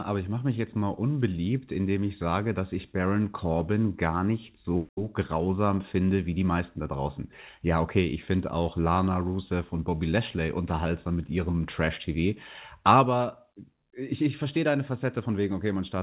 aber ich mache mich jetzt mal unbeliebt, indem ich sage, dass ich Baron Corbin gar nicht so grausam finde wie die meisten da draußen. Ja, okay, ich finde auch Lana Rusev und Bobby Lashley unterhaltsam mit ihrem Trash-TV, aber ich, ich verstehe deine Facette von wegen, okay, man startet